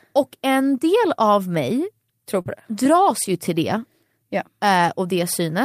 Och en del av mig Tror på det. dras ju till det. Yeah. och det synet.